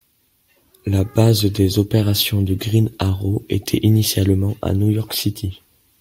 La base des opérations de Green Arrow était initialement à New York City.